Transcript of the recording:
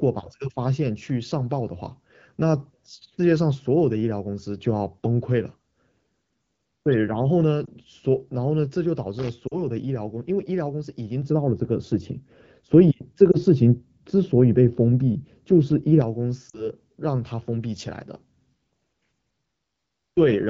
果把这个发现去上报的话，那世界上所有的医疗公司就要崩溃了。对，然后呢，所然后呢，这就导致了所有的医疗公，因为医疗公司已经知道了这个事情，所以这个事情之所以被封闭，就是医疗公司让它封闭起来的。对，然